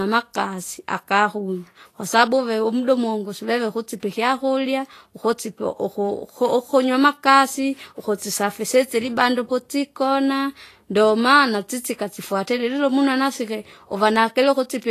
palinamakasi. Kwasabu uve umuda umungu suveve kusipa ikyakurya, ukusipa uku- uku- ukunyumakasi ukusisafisisya ilibanda ukutsikona, ndomaana tsisi kasifutile lile umuno nasike, uva nakilo ukusipe